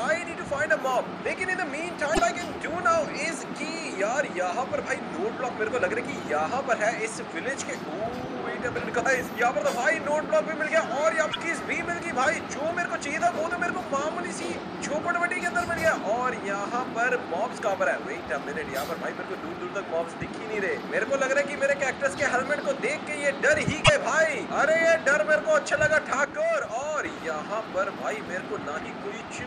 I need to find a mob लेकिन in the mean what I can do now is यार यहाँ पर भाई नोट ब्लॉक मेरे को लग रहा है कि यहाँ पर है इस विलेज के यहाँ पर तो भाई नोट ब्लॉक भी मिल गया और यहाँ कुकीज भी मिल गई भाई जो मेरे को चाहिए था वो तो मेरे को मामूली सी झोपड़वटी के अंदर मिल गया और यहाँ पर मॉब्स कहाँ पर है वेट मिनट यहाँ पर भाई मेरे को दूर दूर तक मॉब्स दिख ही नहीं रहे मेरे को लग रहा है कि मेरे कैक्टस के हेलमेट को देख के ये डर ही गए भाई अरे ये डर मेरे को अच्छा लगा ठाकुर और यहाँ पर भाई मेरे को ना ही कोई